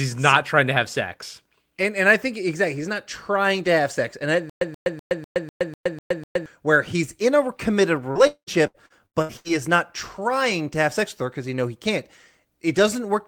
he's not trying to have sex. And, and I think exactly he's not trying to have sex, and I, that where he's in a committed relationship, but he is not trying to have sex with her because he know he can't it doesn't work